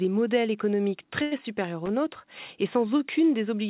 des modèles économiques très supérieurs aux nôtres et sans aucune des